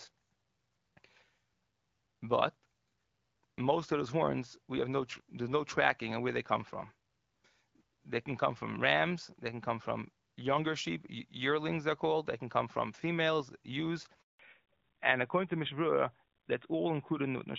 But most of those horns, we have no tr- there's no tracking and where they come from. They can come from rams. They can come from younger sheep, yearlings they're called. They can come from females, ewes. And according to Mishbrura, that's all included in what